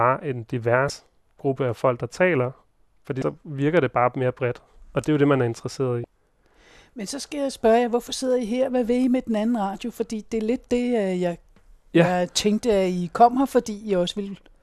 var en divers gruppe af folk, der taler, fordi så virker det bare mere bredt. Og det er jo det, man er interesseret Men så skal jeg spørge jer, hvorfor sidder I her? Hvad vil I med den anden radio? Fordi det er lidt det, øh, jeg, ja. jeg tænkte, at I kom her, fordi I også ville